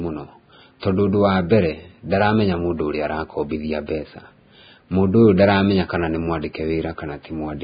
mũno. Tondũ ũndũ wa mbere ndaramenya mũndũ ũrĩa arakombithia mbeca, múndũ ũyũ ndaramenya kana nĩ mwandĩke wĩra kana ti mwandĩke.